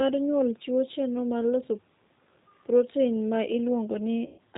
mar nyuol chiwo chenro mar loso prothein ma iluongo ni